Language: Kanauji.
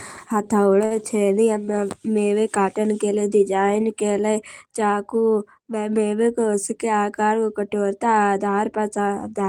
हथौड़ों, चेनी मेवे काटन के लये डिज़ाइन के लये चाकू मे मेवे को उसके आकार को कठोरता आधार पर सावधानी